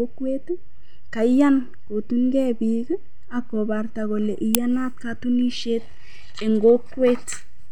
kokwet kaiyan kotungei piik akobarta kole iyanat katunishet eng kokwet